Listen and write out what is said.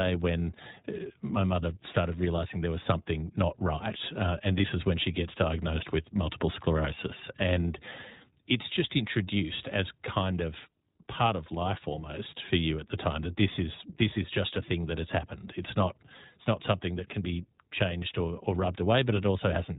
day when uh, my mother started realizing there was something not right, uh, and this is when she gets diagnosed with multiple sclerosis. And it's just introduced as kind of part of life almost for you at the time that this is this is just a thing that has happened it's not it's not something that can be changed or, or rubbed away, but it also hasn't